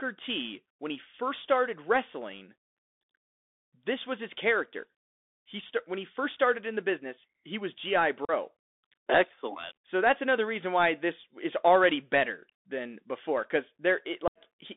T, when he first started wrestling, this was his character. He st- when he first started in the business, he was GI Bro. Excellent. So that's another reason why this is already better than before because there it, like he,